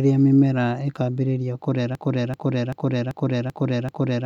Rĩrĩa mĩmera ĩkambĩrĩria kũrera, ciakũraga